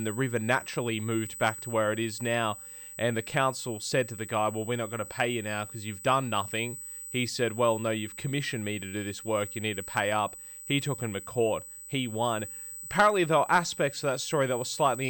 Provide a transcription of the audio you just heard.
and the river naturally moved back to where it is now. And the council said to the guy, Well, we're not going to pay you now because you've done nothing. He said, Well, no, you've commissioned me to do this work. You need to pay up. He took him to court. He won. Apparently, there were aspects of that story that were slightly